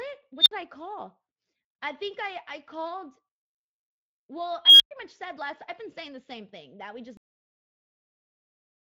it? What did I call? I think I I called. Well, much said last. I've been saying the same thing that we just